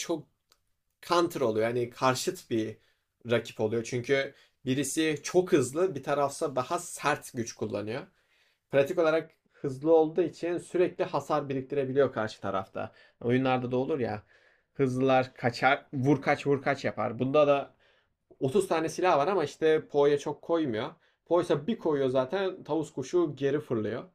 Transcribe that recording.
çok counter oluyor. Yani karşıt bir rakip oluyor. Çünkü birisi çok hızlı, bir tarafsa daha sert güç kullanıyor. Pratik olarak hızlı olduğu için sürekli hasar biriktirebiliyor karşı tarafta. Oyunlarda da olur ya. Hızlılar kaçar, vur kaç vur kaç yapar. Bunda da 30 tane silah var ama işte Poe'ya çok koymuyor. Poe'sa bir koyuyor zaten tavus kuşu geri fırlıyor.